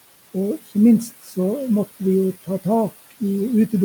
Og ikke minst så måtte vi jo ta tak i